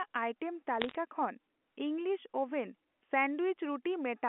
item ᱛᱟᱹᱞᱤᱠᱟ ᱠᱷᱚᱱ English ᱳᱵᱷᱮᱱ ᱥᱟᱱᱚᱰᱭᱩᱤᱡ ᱨᱩᱴᱤ ᱢᱮᱴᱟᱣ